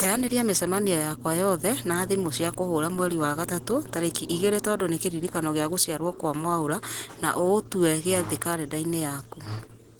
teanĩria mĩcemanio yakwa yothe na thimũ cia kũhũra mweri wa gatatũ tarĩki igĩrĩ tondũ nĩ kĩririkano gĩa gũciarwo kwa mwaura na ũũtue gĩathĩ karenda-inĩ yaku